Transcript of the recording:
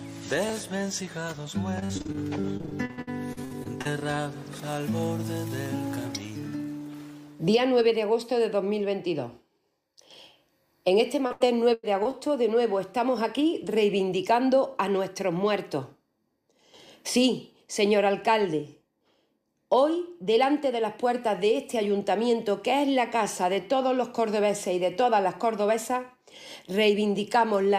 desvencijados huesos, enterrados al borde del camino. Día 9 de agosto de 2022. En este martes 9 de agosto de nuevo estamos aquí reivindicando a nuestros muertos. Sí, señor alcalde, Hoy, delante de las puertas de este ayuntamiento, que es la casa de todos los cordobeses y de todas las cordobesas, reivindicamos la